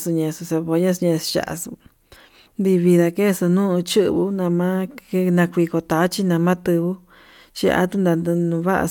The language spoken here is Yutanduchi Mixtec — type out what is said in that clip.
ñexu, cebolla nexo ya'á vinda kexuu nuu chu nama kedu tachí, nama tuu chiatu tanta nuvaxu